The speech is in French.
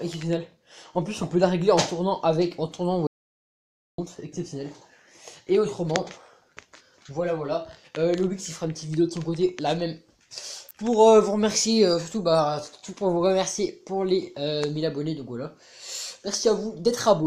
exceptionnel. En plus, on peut la régler en tournant avec, en tournant, vous voyez, monte. Exceptionnel. Et autrement, voilà, voilà. Euh, Lobix, il fera une petite vidéo de son côté, la même pour euh, vous remercier, euh, surtout, bah, surtout pour vous remercier pour les 1000 euh, abonnés. Donc voilà. Merci à vous d'être